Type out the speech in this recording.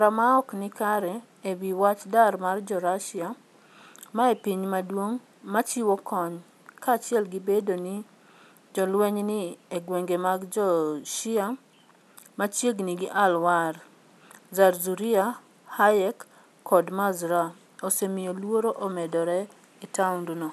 ma ok ni kare e wi wach dar mar Jo - Russia, ma e piny maduong ' machiwo kony, kaachiel gi bedo ni jolweny ni e gwenge mag Jo - Shia machiegni gi Al - Waer (Zarzuriya, Hayek, kod Mazraa) osemiyo luoro omedore e taondno.